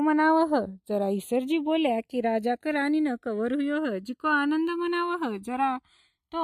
मनाव ह जरा ईसर जी बोल्या कि राजा का रानी न कवर हुयो जी को आनंद मनाव ह जरा तो